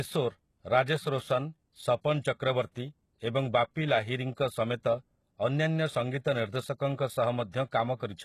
କିଶୋର୍ ରାଜେଶ୍ ରୋଶନ୍, ସପନ୍ ଚକ୍ରବର୍ତ୍ତୀ ଏବଂ ବାପି ଲାହିରୀଙ୍କ ସମେତ ଅନ୍ୟାନ୍ୟ ସଙ୍ଗୀତ ନିର୍ଦ୍ଦେଶକଙ୍କ ସହ ମଧ୍ୟ କାମ କରିଛନ୍ତି